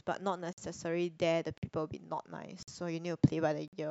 but not necessary there the people will be not nice so you need to play by the ear